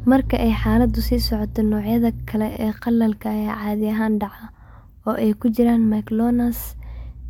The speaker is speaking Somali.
Marka ay xaaladdu sii socoto, noocyada kale ee qallalka ayaa caadi ahaan dhaca, oo ay ku jiraan myoclonus